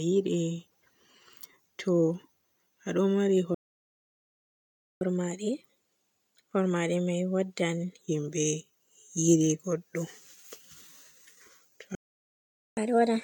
yiɗi. To a ɗo maari hormade, hormade me waddan himɓe yide godɗo. To a ɗo wada